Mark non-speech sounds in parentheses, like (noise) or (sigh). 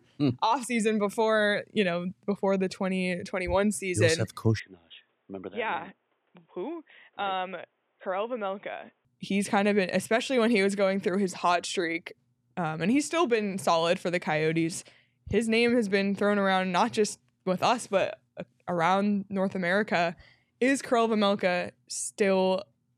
(laughs) mm. offseason before, you know, before the 2021 season. Joseph Koshinash. Remember that? Yeah. Name? Who? Right. Um, Karel Vejmelka. He's kind of been, especially when he was going through his hot streak, um, and he's still been solid for the Coyotes. His name has been thrown around not just with us, but uh, around North America. Is Karel Vejmelka still,